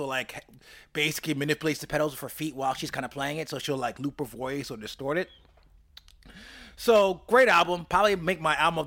like basically manipulates the pedals with her feet while she's kind of playing it. So she'll like loop her voice or distort it. So great album, probably make my album of